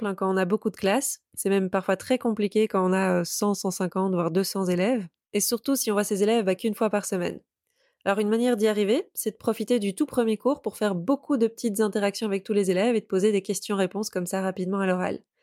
hein, quand on a beaucoup de classes. C'est même parfois très compliqué quand on a 100, euh, 150, voire 200 élèves. Et surtout si on voit ses élèves qu'une fois par semaine. Alors une manière d'y arriver, c'est de profiter du tout premier cours pour faire beaucoup de petites interactions avec tous les élèves et de poser des questions-réponses comme ça rapidement à l'oral.